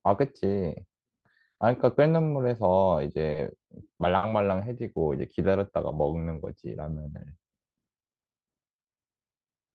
아, 그치. 아, 그러니까 끓는 물에서 이제 말랑말랑해지고 이제 기다렸다가 먹는 거지, 라면을.